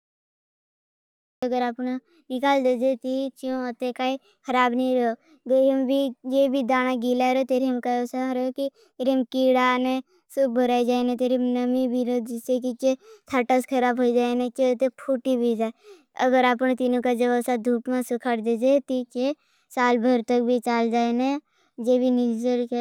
अगर आपनों निकाल देजे। ती चिम अते काई खराब नहीं रो। जो भी दाना गिला रो तेरेम काई असार रो। कि तेरेम कीड़ा ने सुप भराई जाएने। तेरेम नमी भी रो जिसे कि चे थाटाश खराब हो जाएने चे ते फूटी भी जाए। अगर आपनों तीनों का जबसा धूप मां सुखार देजे। ती चे साल भर तक भी चाल जाएने। जे भी निर्जर